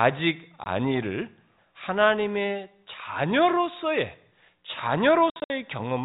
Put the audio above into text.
아직 아니를 하나님의 자녀로서의 자녀로서의 경험을